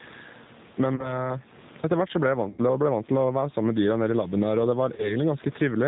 Men etter hvert så ble jeg vant til det, og ble vant til å være sammen med dyra nedi laben der, og det var egentlig ganske trivelig.